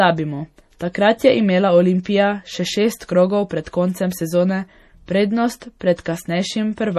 pozabimo, takrat je imela Olimpija še šest krogov pred koncem sezone prednost pred kasnejšim